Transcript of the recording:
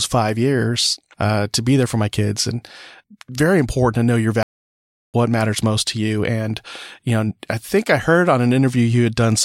five years, uh, to be there for my kids. And very important to know your what matters most to you. And, you know, I think I heard on an interview you had done